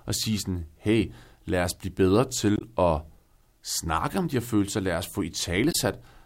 at sige sådan, hey, lad os blive bedre til at snakke om de her følelser, lad os få i tale sat,